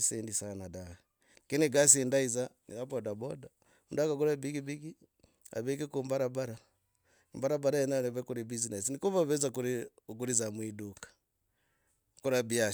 dzisendi sana dave. Kini egasi indahi dza ni ya bodaboda. Mundu akaguira avike ku mbarambara. Imbarabara ukola